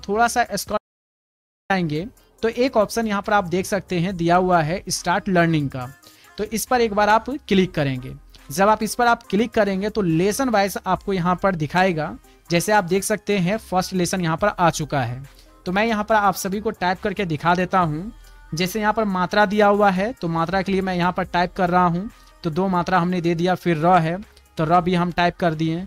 थोड़ा सा स्क्रॉल जाएंगे तो एक ऑप्शन यहाँ पर आप देख सकते हैं दिया हुआ है स्टार्ट लर्निंग का तो इस पर एक बार आप क्लिक करेंगे जब आप इस पर आप क्लिक करेंगे तो लेसन वाइज आपको यहाँ पर दिखाएगा जैसे आप देख सकते हैं फर्स्ट लेसन यहाँ पर आ चुका है तो मैं यहाँ पर आप सभी को टाइप करके दिखा देता हूँ जैसे यहाँ पर मात्रा दिया हुआ है तो मात्रा के लिए मैं यहाँ पर टाइप कर रहा हूँ तो दो मात्रा हमने दे दिया फिर र है तो र भी हम टाइप कर दिए